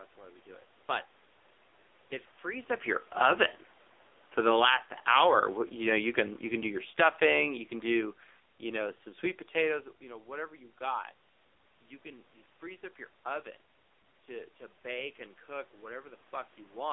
that's why we do it. But it frees up your oven for the last hour. You know, you can you can do your stuffing, you can do you know some sweet potatoes, you know whatever you got. You can you freeze up your oven to to bake and cook whatever the fuck you want